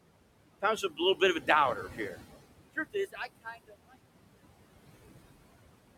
Thomas a little bit of a doubter here. Truth is, I kind of like Thomas